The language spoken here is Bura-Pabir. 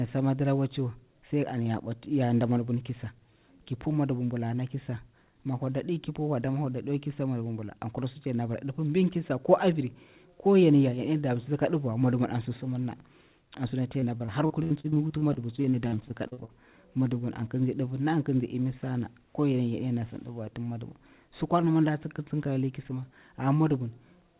sa madara waciwa sai an ya bwati yang da mwadubun kisa ki pu mwodubur mbula na ki sa, mi wada din ki puwa wada, mi wada ɗiwa ki sa mwodudur mbula, an kura sunati yana bara, didipi mbin ko avir ko yan yaa ya dena dametisi ka diviwa mwodubun an susumurna an sunati yana bara har kulin tsu mi wutu mwadubu yadena dametitsi ka diva wa. Mwadubu an kinzi divirna an kinzi imir sana, ko yan ya dena sim diviwa sai mwodubu sukwarinma nda tsinkir tsinkir kirali ki sima amma mwadubun